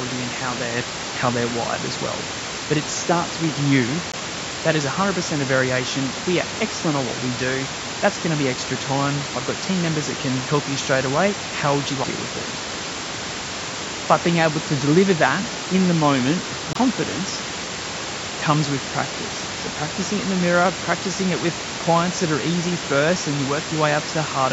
and how they're how they're wired as well. But it starts with you that is 100% a variation. We are excellent at what we do. That's going to be extra time. I've got team members that can help you straight away. How would you like deal with it? But being able to deliver that in the moment with confidence comes with practice. So, practicing it in the mirror, practicing it with clients that are easy first, and you work your way up to the harder